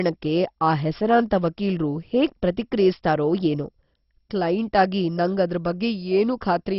ಪ್ರಕರಣಕ್ಕೆ ಆ ಹೆಸರಾಂತ ವಕೀಲ್ರು ಹೇಗ್‌ ಪ್ರತಿಕ್ರಿಯಿಸ್ತಾರೋ ಏನೋ.. ಕ್ಲೈಂಟಾಗಿ ನಂಗ್ ಅದ್ರ್‌ ಬಗ್ಗೆ ಏನೂ ಖಾತ್ರಿ